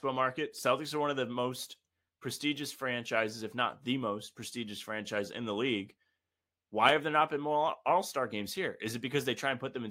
market. Celtics are one of the most prestigious franchises, if not the most prestigious franchise in the league. Why have there not been more All Star games here? Is it because they try and put them in